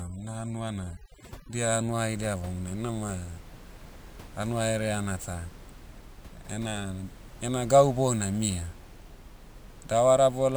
nahama na hanua na, dia hanua haidia bamona ina ma, hanua hereana ta. Ena- ena gau bounai mia. Davara bolaom